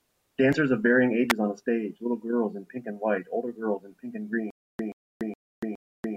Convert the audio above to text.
Dancers of varying ages on a stage little girls in pink and white older girls in pink and green girls